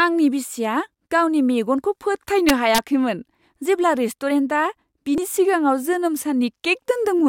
आंनि बिसिया गावनि मेगनखौ फोथायनो हायाखैमोन जेब्ला रेस्ट'रेन्टआ बिनि सिगाङाव जोनोम साननि केक दोनदोंमोन।